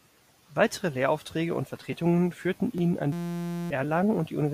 Weitere Lehraufträge und Vertretungen führten ihn an Erlangen und die